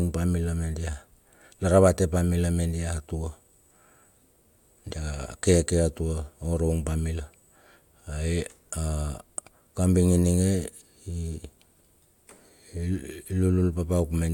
pa mila me dia, la ravate pa mila me dia atua, dia keke atua oroung pa mila. Ai a kambing ininge i lulul papauk me